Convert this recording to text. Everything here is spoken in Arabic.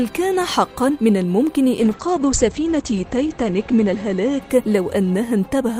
كان حقا من الممكن إنقاذ سفينة تايتانيك من الهلاك لو أنها انتبهت